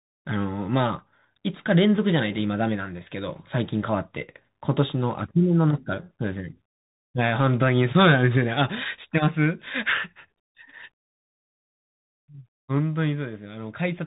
あの、まあ、5日連続じゃないと今ダメなんですけど、最近変わって、今年の、あ、去年の夏から、そうですね。はい、本当にそうなんですよね。あ、知ってます本当にそうですよ。あの、改札